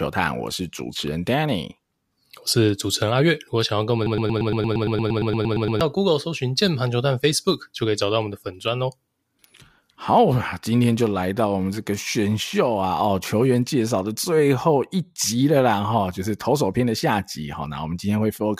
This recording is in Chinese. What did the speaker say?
球探，我是主持人 Danny，我是主持人阿月。如果想要跟我们到 Google 搜寻键盘球探 Facebook 就可以找到我们的粉砖哦。好，今天就来到我们这个选秀啊，哦，球员介绍的最后一集了啦哈，就是投手篇的下集哈。那我们今天会 focus